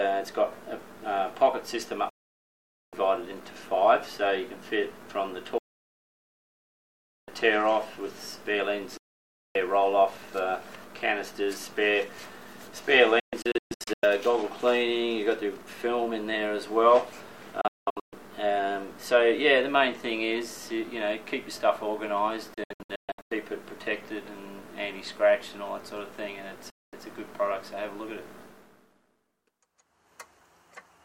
uh, it's got a, a, pocket system up divided into five, so you can fit from the tallest tear off with spare lenses, roll off uh, canisters, spare spare lenses, uh, goggle cleaning, you've got the film in there as well. Um, um, so yeah, the main thing is you know keep your stuff organised and uh, keep it protected and anti-scratch and all that sort of thing. And it's it's a good product, so have a look at it.